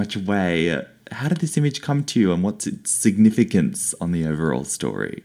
much away, uh, how did this image come to you and what's its significance on the overall story?